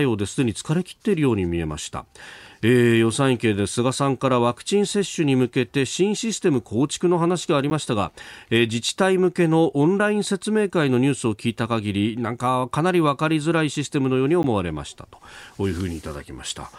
応ですでに疲れ切っているように見えました。えー、予算委員会で菅さんからワクチン接種に向けて新システム構築の話がありましたが、えー、自治体向けのオンライン説明会のニュースを聞いた限りなんかかなり分かりづらいシステムのように思われましたというふうにいただきました、